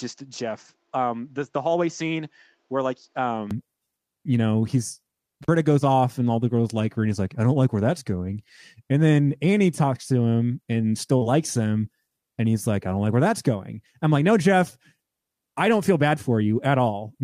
just Jeff. Um, the, the hallway scene where like, um, you know, he's Britta goes off and all the girls like her and he's like, I don't like where that's going. And then Annie talks to him and still likes him. And he's like, I don't like where that's going. I'm like, no, Jeff, I don't feel bad for you at all.